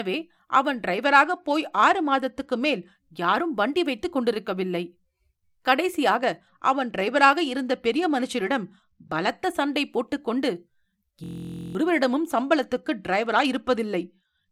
எனவே அவன் டிரைவராக போய் ஆறு மாதத்துக்கு மேல் யாரும் வண்டி வைத்துக் கொண்டிருக்கவில்லை கடைசியாக அவன் டிரைவராக இருந்த பெரிய மனுஷரிடம் பலத்த சண்டை போட்டுக்கொண்டு ஒருவரிடமும் சம்பளத்துக்கு டிரைவரா இருப்பதில்லை